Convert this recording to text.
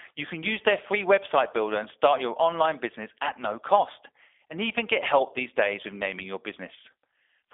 You can use their free website builder and start your online business at no cost, and even get help these days with naming your business. For